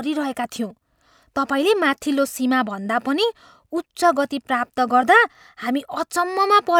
गरिरहेका थियौँ। तपाईँले माथिल्लो सीमाभन्दा पनि उच्च गति प्राप्त गर्दा हामी अचम्ममा